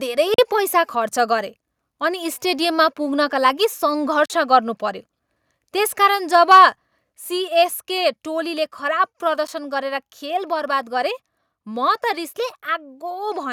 धेरै पैसा खर्च गरेँ अनि स्टेडियममा पुग्नका लागि सङ्घर्ष गर्नुपऱ्यो। त्यसकारण, जब सिएसके टोलीले खराब प्रदर्शन गरेर खेल बर्बाद गरे, म त रिसले आगो भएँ।